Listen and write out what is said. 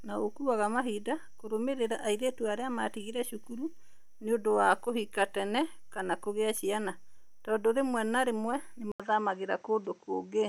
na ũkuaga mahinda kũrũmĩrĩra airĩtu arĩa matigire cukuru nĩ ũndũ wa kũhika tene kana kũgĩa ciana, tondũ rĩmwe na rĩmwe nĩ mathamagĩra kũndũ kũngĩ.